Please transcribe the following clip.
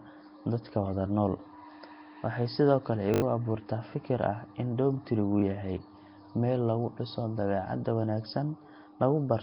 dadka wada nool. Waxay sidoo kale igu abuurtaa fikir ah in dormitory-gu yahay meel lagu dhiso dabeecad wanaagsan, lagu barto